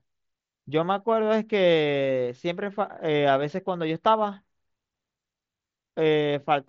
Yo me acuerdo es que siempre, fa- eh, a veces cuando yo estaba, eh, faltaba